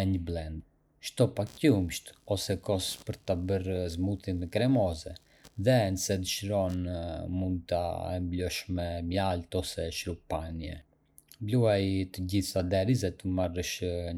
një blender. Shto pak qumësht ose kos për ta bërë smoothien kremoze, dhe nëse dëshiron, mund ta ëmbëlsosh me mjaltë ose shurup panje. Bluaji të gjitha derisa të marrësh